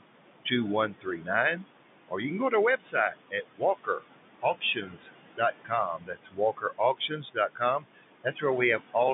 2139. Or you can go to our website at walkerauctions.com. That's walkerauctions.com. That's where we have all